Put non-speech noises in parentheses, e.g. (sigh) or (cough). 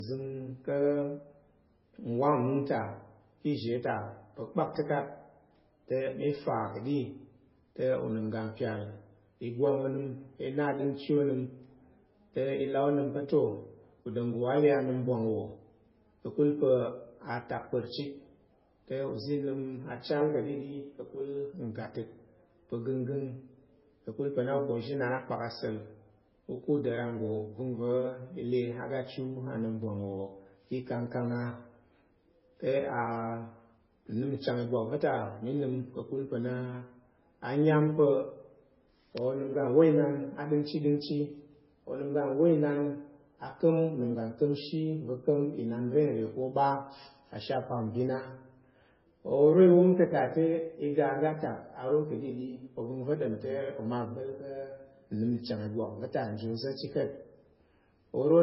Zəng ka̱ wa mwo ta ka̱ za̱ ta pa̱ pak te ka̱t te mi ta kaɗi ta unəm ga mpyal igwan onəm i na aɗəngchi onəm te i là onəm pa̱ ta̱ udanggo a le anungbwan wo ka̱kul pa̱ atak pa̱r chit te uza̱ nəm a chal ka̱ɗiɗi ka̱kul ngga tak pa̱ gənggəng ka̱kul pa̱ na uponzninan a pak asa̱l u ko danggo go uvəngva̱ i le aga chu anung bwan wo ka̱ ikangkang a te (hesitation) nəm bwan nchang igwak va̱ta nənəm ka̱kul pa̱ na a nyam pa onəm ga wa inan ɗəngchi ɗəngchi onəm ga wa lnan a kang unəm ga nka̱mshi va̱ ƙa̱m inan rere ko ɓa ka̱ shi apambin a oro i won ka̱ ta te aga aga atak ro ka̱ɗiɗi ova̱ngva̱ nɗom te oma gba̱l ka̱ nəm igwak va̱ta nji oza̱ chit ka̱t oro